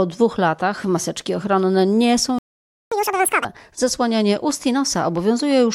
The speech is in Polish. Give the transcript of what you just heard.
dwóch latach maseczki ochronne nie są już obowiązkowe. Zasłanianie ust i nosa obowiązuje już